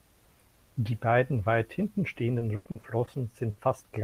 Die beiden, weit hinten stehenden Rückenflossen sind fast